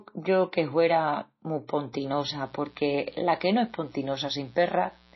yo que huera mu postinosa porque la que no es postinosa sin perras